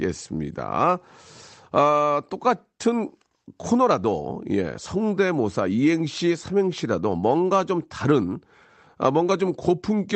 하겠습니다. 아, 똑같은 코너라도, 예, 성대모사, 이행시, 삼행시라도 뭔가 좀 다른, 아, 뭔가 좀 고품격